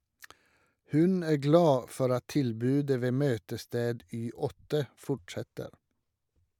Hun er glad for at tilbudet ved Møtested Y8 fortsetter.